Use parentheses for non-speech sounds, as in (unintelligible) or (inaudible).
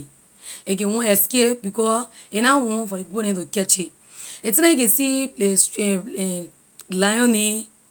a want escape because a na want for ley people neh to catch it (unintelligible) (hesitation) ley lion neh